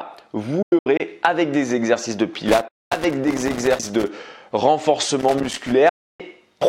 vous l'aurez avec des exercices de Pilates, avec des exercices de renforcement musculaire, mais